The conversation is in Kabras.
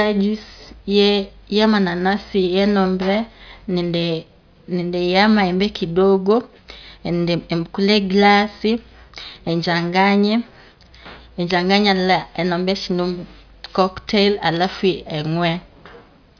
𝗇𝖾𝗇𝖽𝖾 𝖾𝗇𝗈𝖼𝗄𝗍𝖺𝗂𝗅𝗂 𝖺𝗅𝖺𝖿𝗎 𝗈𝗇𝗀𝗐𝖾.